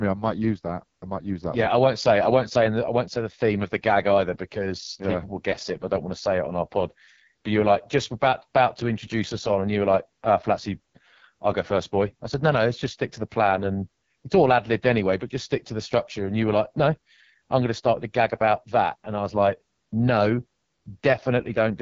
I might use that. I might use that. Yeah, one. I won't say it. I won't say the, I won't say the theme of the gag either because yeah. people will guess it but I don't want to say it on our pod. But you were like just about about to introduce us on and you were like ah Flatsy I'll go first boy. I said no no, let's just stick to the plan and it's all ad-libbed anyway, but just stick to the structure and you were like no I'm going to start the gag about that. And I was like, no, definitely don't